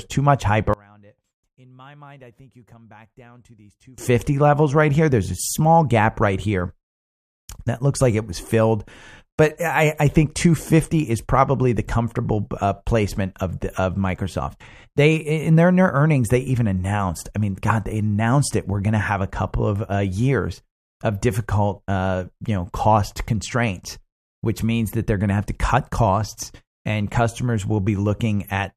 too much hype around it. In my mind, I think you come back down to these 250 levels right here. There's a small gap right here that looks like it was filled. But I, I think 250 is probably the comfortable uh, placement of, the, of Microsoft. They in their, earnings, they even announced. I mean, God, they announced it. We're going to have a couple of uh, years of difficult, uh, you know, cost constraints, which means that they're going to have to cut costs, and customers will be looking at